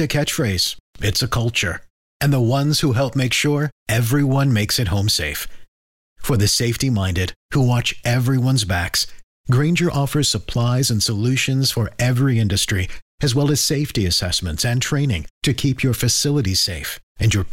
a catchphrase, it's a culture. And the ones who help make sure everyone makes it home safe. For the safety minded who watch everyone's backs, Grainger offers supplies and solutions for every industry, as well as safety assessments and training to keep your facilities safe and your